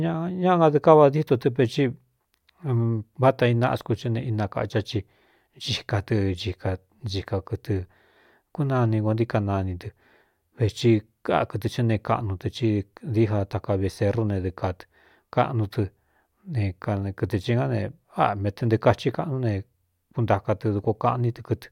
ñaꞌa ngadɨ káva díto tɨ petí váta inaꞌa sku ɨ ne inakachá ci xhika tɨ hika nchika kɨtɨ kúnani ko nti kanaini tɨ veti kákɨtɨ hɨ ne kaꞌnu tɨ i dií ja taka veserú ne dɨkakaꞌnu tɨ n kɨtɨ ná ne mete ntɨɨkaxhi kaꞌnú ne kuntaka tɨ duko kaꞌní tɨ kɨtɨ